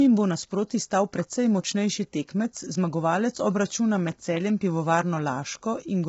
jim bo nasproti stal precej močnejši tekmec, zmagovalec obračuna med Celjem Pivovarno Laško in